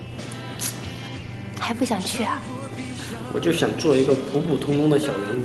还不想去啊？我就想做一个普普通通的小员